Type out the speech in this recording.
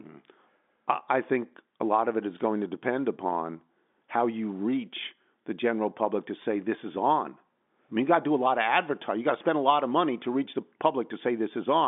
Mm-hmm. I think a lot of it is going to depend upon how you reach the general public to say this is on. I mean, you got to do a lot of advertising. You got to spend a lot of money to reach the public to say this is on,